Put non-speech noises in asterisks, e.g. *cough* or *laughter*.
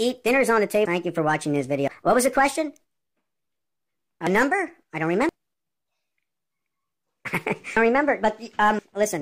eat. Dinner's on the table. Thank you for watching this video. What was the question? Uh, number? I don't remember. *laughs* I don't remember. But um, listen,